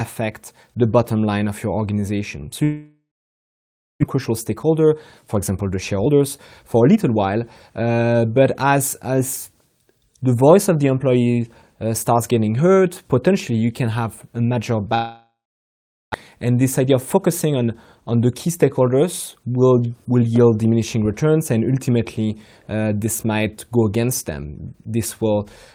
affect the bottom line of your organization. So crucial stakeholder, for example, the shareholders, for a little while, uh, but as, as the voice of the employee uh, starts getting heard, potentially you can have a major and this idea of focusing on on the key stakeholders will, will yield diminishing returns and ultimately uh, this might go against them. This will,